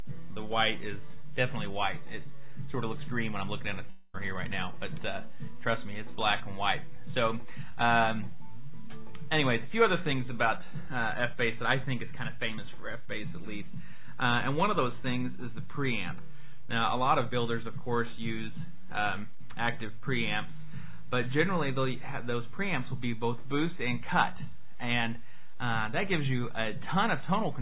the white is definitely white. It sort of looks green when I'm looking at the camera here right now, but uh, trust me, it's black and white. So, um, anyways, a few other things about uh, F-Bass that I think is kind of famous for F-Bass at least, uh, and one of those things is the preamp. Now, a lot of builders, of course, use um, active preamps. But generally, those preamps will be both boost and cut. And uh, that gives you a ton of tonal